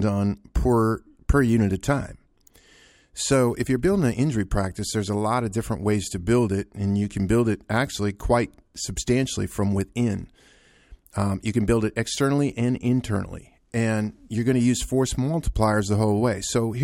done per per unit of time. So if you're building an injury practice, there's a lot of different ways to build it, and you can build it actually quite substantially from within. Um, you can build it externally and internally, and you're going to use force multipliers the whole way. So here's